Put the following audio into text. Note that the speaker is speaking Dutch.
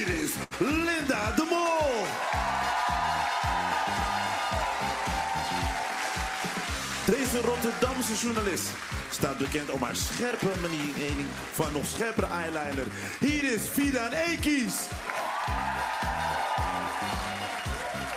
is Linda de Mol. Deze Rotterdamse journalist staat bekend om haar scherpe manier van nog scherpere eyeliner. Hier is Vida Ekies.